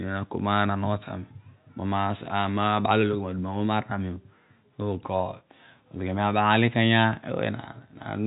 nako maar, nanogho zami bho ami na baal ologhi maduna bho umar zami bho, oh god, ologhi abael ikanya, oh enaan, enaan